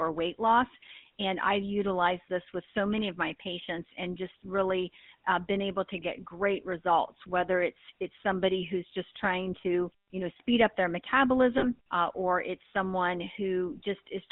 for weight loss. And and I've utilized this with so many of my patients and just really uh, been able to get great results. Whether it's it's somebody who's just trying to you know speed up their metabolism uh, or it's someone who just is